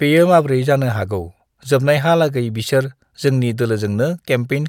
बेयो माब्रै जानो हागौ जोबनायहा लागै बिसोर जोंनि दोलोजोंनो केमपेइन